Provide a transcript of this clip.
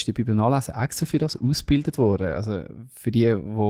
du in der Bibel nachlesen, extra für das ausgebildet worden. Also für die, die